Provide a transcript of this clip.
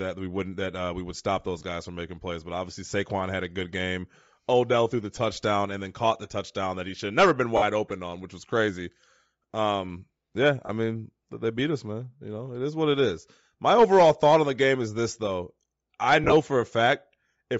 that we wouldn't that uh, we would stop those guys from making plays. But obviously Saquon had a good game. Odell threw the touchdown and then caught the touchdown that he should have never been wide open on, which was crazy. Um, yeah, I mean they beat us, man. You know it is what it is. My overall thought on the game is this though: I know for a fact if